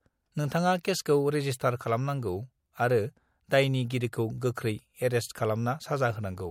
नोंथाङा केसखौ रेजिसस्थार खालामनांगौ आरो दायनि गिरिखौ गोखरै एरेस्थ खालामना साजा होनांगौ